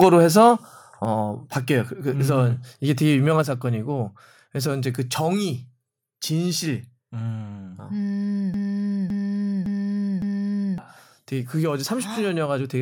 거로 해서 어 바뀌어요. 그, 그, 그래서 음. 이게 되게 유명한 사건이고 그래서 이제 그 정의, 진실, 음. 어. 이그 음. 아. 되게 그게 어제 30주년이어가지고 되게